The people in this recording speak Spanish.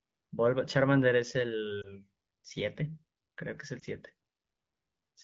Bulb- Charmander es el siete, Creo que es el 7. Sí.